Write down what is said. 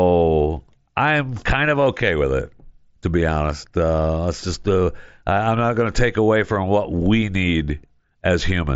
I'm kind of okay with it, to be honest. Uh, let's just, uh, I, I'm not going to take away from what we need as humans.